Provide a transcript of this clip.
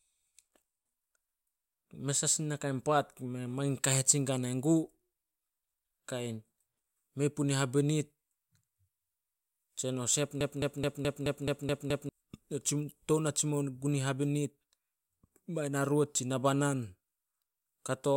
Mes as nakai paat ke mangin kahet sin gua nai gu, mei punin habinit, tse no sep no tou na tsimou gun habinit, bai naroot tsi nabanan kato